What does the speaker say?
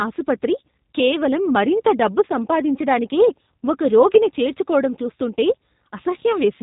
ఆసుపత్రి కేవలం మరింత డబ్బు సంపాదించడానికే ఒక రోగిని చేర్చుకోవడం చూస్తుంటే అసహ్యం వేసింది.